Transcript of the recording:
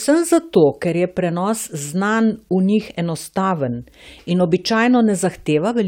zato, ker je prenos znanj v njih enostaven in običajno ne zahteva